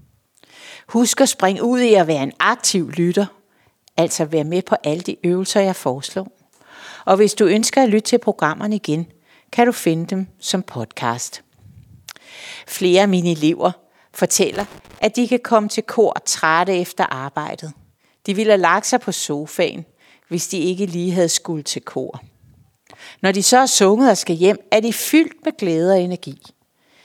Husk at springe ud i at være en aktiv lytter, altså være med på alle de øvelser, jeg foreslår. Og hvis du ønsker at lytte til programmerne igen, kan du finde dem som podcast. Flere af mine elever fortæller, at de kan komme til kor trætte efter arbejdet. De ville have lagt sig på sofaen, hvis de ikke lige havde skuld til kor. Når de så er sunget og skal hjem, er de fyldt med glæde og energi.